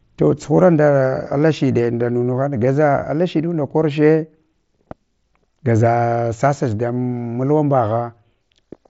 tsuhura nda ala shiɗ nda nunuhan gaza alashiɗunda korche gaza sasasach dan mulwam bagha